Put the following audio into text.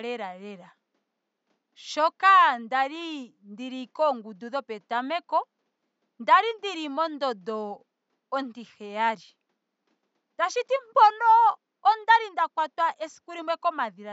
lela lela shoka ndali ndili koongundu dhopetameko. kwali ndili mondondo ontiheyali. Tashiti mpono esiku limwe okwali nda kwatwa komadhiladhilo